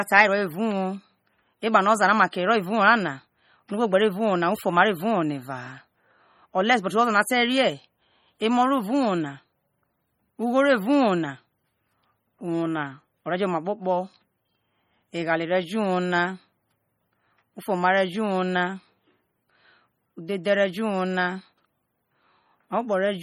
evawere owhe evao uwo epano oza make ro na ugho gbe ro eva uwo na ha ufuoma ro evao uwona evaha ohless but oza na te rie emo ro eva uwo na ugho ro eva uwo na uwo na ore jo oma kpo kpo eghale re jo uwo na ufuoma re jo uwo na udhedhe re jo uwo na omakpokpo re